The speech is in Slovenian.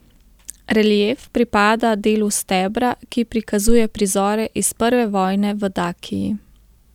Relief pripada delu stebra, ki prikazuje prizore iz prve vojne v Dakiji.